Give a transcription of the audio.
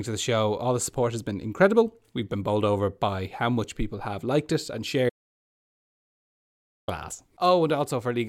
to the show. All the support has been incredible. We've been bowled over by how much people have liked it and shared class. Oh, and also for legal